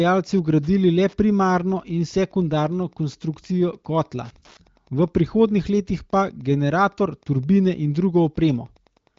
vgradili le primarno in sekundarno konstrukcijo kotla, v prihodnjih letih pa generator, turbine in drugo opremo.